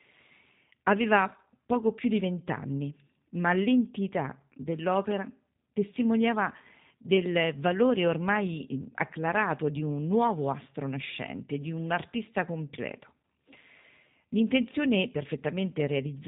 Aveva poco più di vent'anni, ma l'entità dell'opera testimoniava del valore ormai mm, acclarato di un nuovo astro nascente, di un artista completo. L'intenzione perfettamente